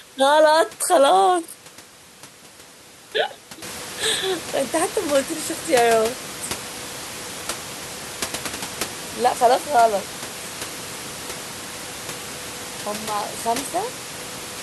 غلط خلاص انت حتى ما قلتليش اختيارات لا خلاص غلط هما خمسة